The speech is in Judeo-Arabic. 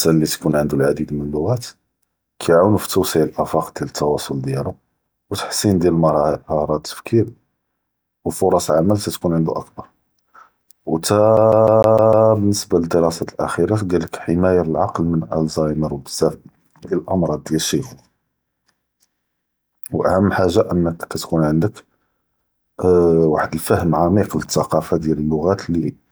אללי תיכון ענדו אלע’דיד דיאל אלאלוגאת, כיעאונו פ תואצול אלאפק דיאל אלתואצול דיאלו, ו ת’ח’ין דיאל מרהא, מהאראת אלתפ’כיר, ו פרס עמל תתכון ענדו אכבר. ו תא בניסבה לדראסת אלאחרונה, געדירכ חימאיה לעקל מן אלזאימר ו בזאף דיאל אלאמרاض דיאל אלשייח’וחה, ו אהם חאגה אננך כתכון ענדכ וחד אלפהם ע’מיק אלת’קאפה דיאל אלאלוגאת אללי